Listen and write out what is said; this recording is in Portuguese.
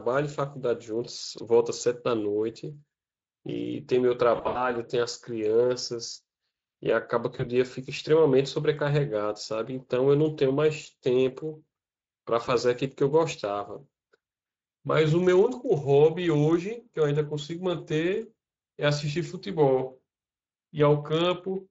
e faculdade juntos, volta sete da noite. e tem meu trabalho, tem as crianças, e acaba que o dia fica extremamente sobrecarregado, sabe? Então eu não tenho mais tempo para fazer aquilo que eu gostava. Mas o meu único hobby hoje, que eu ainda consigo manter, é assistir futebol. Ir ao campo